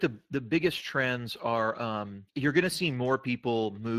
the the biggest trends are um, you're going to see more people move